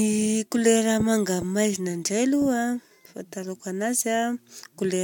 Ny kolera manga maizina indray aloha a, fahafantarako anazy a, kolera